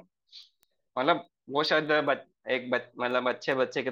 हूँ मतलब वो शायद बच, एक बच, मतलब अच्छे बच्चे की